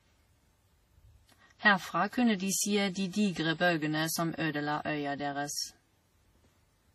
Herfra kunne de se de digre bølgene som ødela øya deres.